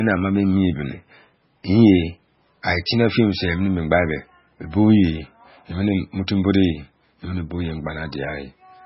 ama be emi ye bịnị. yinye a-e tin dọ efiye mose emịnị me mgbai be, e bo yi. Emini mu timi bo dee. Emini bo yi emọ gba na dia e.